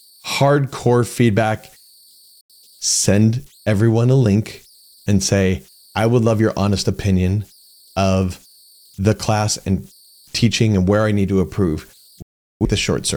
hardcore feedback, send everyone a link and say, I would love your honest opinion of the class and teaching and where I need to improve. the short